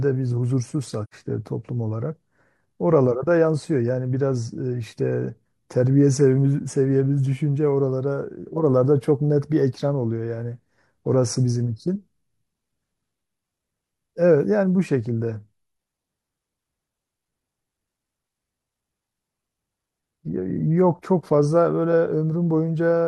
biz huzursuzsak işte toplum olarak Oralara da yansıyor. Yani biraz e, işte terbiye seviyemiz, seviyemiz düşünce oralara oralarda çok net bir ekran oluyor yani. Orası bizim için. Evet yani bu şekilde. Y- Yok çok fazla böyle ömrüm boyunca